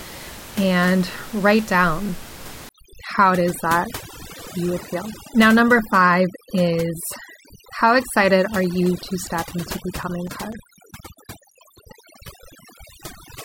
and write down how it is that you would feel. Now, number five is how excited are you to step into becoming her?